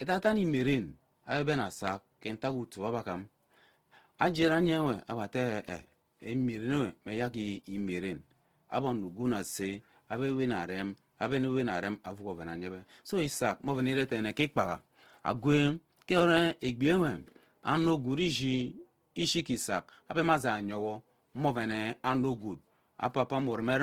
edaidene imeren ebe ara sak ka utak utuu we ebe eee imerenwe mme eyak imeren ebe ono ugwu mme see ebe we ure nna rem ovuk oven ayebe so isak mme oven we iren deene ke ikpaiha agwee ke egbi we ano gwood ishi, ushi ke isak ebe me azai eyewo mme oven ee ano gwood apapa me uvume